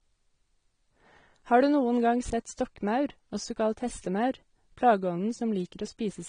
Har du noen gang sett stokkmaur, også kalt hestemaur, plageånden som liker å spise